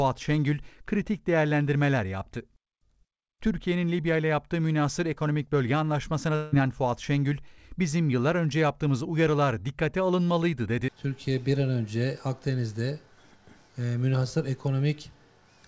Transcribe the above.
Fuat Şengül kritik değerlendirmeler yaptı. Türkiye'nin Libya ile yaptığı münasır ekonomik bölge anlaşmasına değinen Fuat Şengül, bizim yıllar önce yaptığımız uyarılar dikkate alınmalıydı dedi. Türkiye bir an önce Akdeniz'de e, münhasır ekonomik